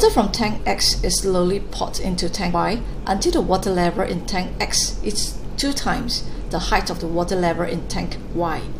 from tank X is slowly poured into tank Y until the water level in tank X is two times the height of the water level in tank Y.